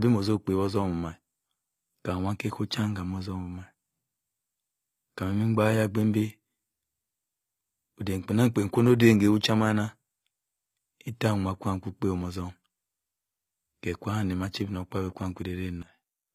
be mo okpe otum fa, kam wa ka ku cham wa ma otum fa kam mi mbaak ayabin b oden-kpen-akpen fu mo dem meh ewu-chi monda itta nwa kwa ogbe otom ke kwu kam nsi ma chi obinokpabi kwam kwu irek.